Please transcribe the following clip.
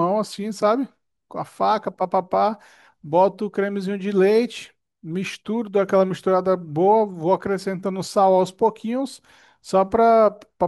mão, assim, sabe? Com a faca, papapá. Boto o cremezinho de leite, misturo, dou aquela misturada boa, vou acrescentando sal aos pouquinhos, só para para